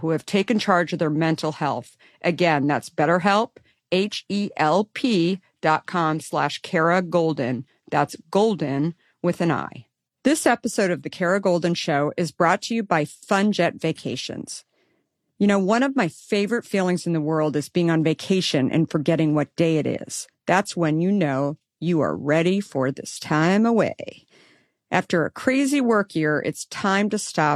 who have taken charge of their mental health. Again, that's betterhelp, H-E-L-P dot com slash Kara Goldin. That's Goldin with an I. This episode of The Kara Goldin Show is brought to you by FunJet Vacations. You know, one of my favorite feelings in the world is being on vacation and forgetting what day it is. That's when you know you are ready for this time away. After a crazy work year, it's time to stop